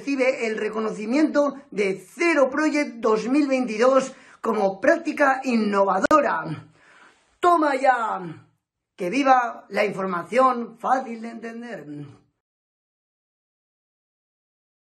recibe el reconocimiento de Zero Project 2022 como práctica innovadora. ¡Toma ya! Que viva la información fácil de entender.